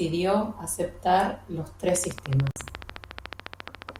decidió aceptar los tres sistemas.